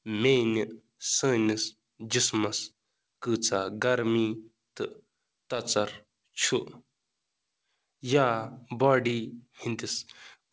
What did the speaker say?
خٲطرٕ بنٛد یا یوٚتتھ تام تھرمامیٹر بیپ اِشارٕ کَران زِ یہِ چُھ کرنہٕ یِوان۔ تھرمامیٹر ہٹاو